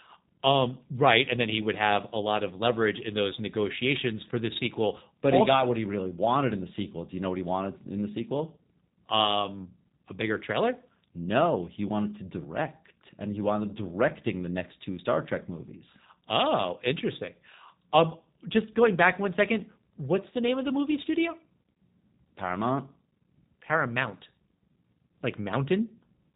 Um, right, and then he would have a lot of leverage in those negotiations for the sequel. But he got what he really wanted in the sequel. Do you know what he wanted in the sequel? Um, a bigger trailer. No, he wanted to direct, and he wound up directing the next two Star Trek movies. Oh, interesting. Um, just going back one second, what's the name of the movie studio? Paramount. Paramount. Like mountain?